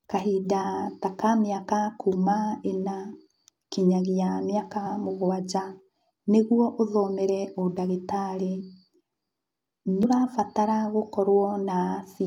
kahinda ka ta mĩaka kuma ĩna kinyagia mĩaka mũgwanj,a nĩguo ũthomere ũndagĩtarĩ. Nĩũrabatara gũorwo na